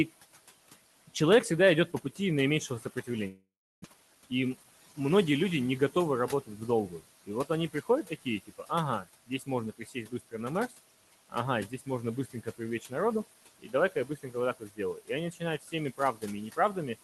И человек всегда идет по пути наименьшего сопротивления. И многие люди не готовы работать в долгую. И вот они приходят такие, типа, ага, здесь можно присесть быстро на Марс – ага, здесь можно быстренько привлечь народу, и давай-ка я быстренько вот так вот сделаю. И они начинают всеми правдами и неправдами